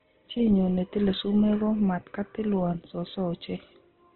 Chiinyu ne tile sumee ko katilwan soso ochei.